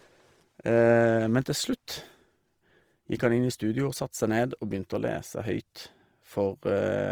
Men til slutt gikk han inn i studio og satte seg ned og begynte å lese høyt for